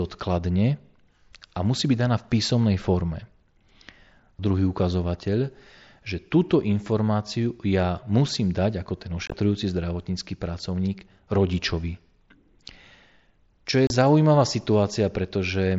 bezodkladne a musí byť daná v písomnej forme. Druhý ukazovateľ, že túto informáciu ja musím dať ako ten ošetrujúci zdravotnícky pracovník rodičovi čo je zaujímavá situácia, pretože